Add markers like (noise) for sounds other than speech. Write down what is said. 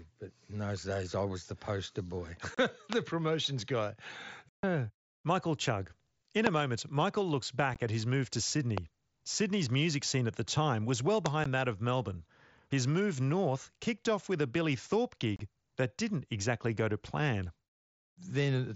but in those days I was the poster boy, (laughs) the promotions guy. Uh. Michael Chugg. In a moment, Michael looks back at his move to Sydney. Sydney's music scene at the time was well behind that of Melbourne. His move north kicked off with a Billy Thorpe gig that didn't exactly go to plan. Then at